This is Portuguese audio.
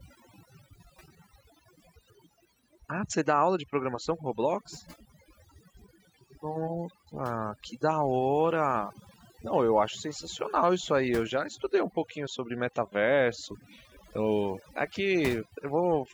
Ah, você dá aula de programação com Roblox? Nossa, que da hora! Não, eu acho sensacional isso aí. Eu já estudei um pouquinho sobre metaverso. Eu... Aqui, eu vou,